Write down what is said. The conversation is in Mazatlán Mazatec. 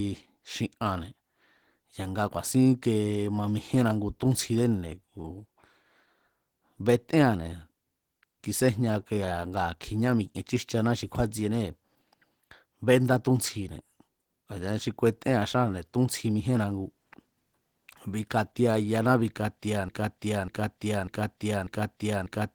xi anne̱ ya̱nga ku̱a̱sin íke mamijíenna ngu túntsji dénine̱ betéanne̱ kiséjña kuia̱ ngaa̱ kjiñá mikien chíjchaná xi kjúátsienee̱ béndá túntsjine̱ tu̱yani xi kuetéan túntsji mijíenna ngu, bikatiea yaná bikatieane̱ bátsjíé